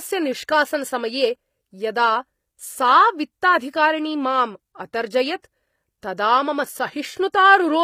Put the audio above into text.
निष्कासनसमये यदा सा वित्ताधिकारिणी माम् अतर्जयत् तदा मम सहिष्णुता रुरोज।